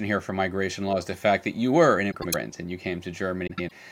here for migration law is the fact that you were an immigrant and you came to Germany. And